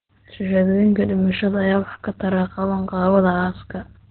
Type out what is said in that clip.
Shahaadooyinka dhimashada ayaa wax ka tara qabanqaabada aaska.